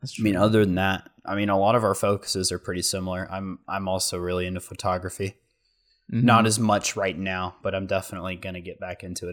I mean, other than that, I mean, a lot of our focuses are pretty similar. I'm I'm also really into photography. Mm-hmm. Not as much right now, but I'm definitely going to get back into it